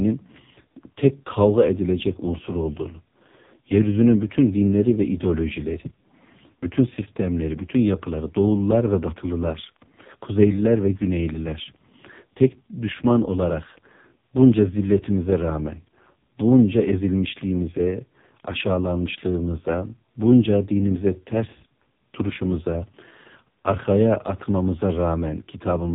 tek kavga edilecek unsur olduğunu. Yeryüzünün bütün dinleri ve ideolojileri, bütün sistemleri, bütün yapıları, doğullar ve batılılar, kuzeyliler ve güneyliler, tek düşman olarak bunca zilletimize rağmen, bunca ezilmişliğimize, aşağılanmışlığımıza, bunca dinimize ters duruşumuza, arkaya atmamıza rağmen kitabımızı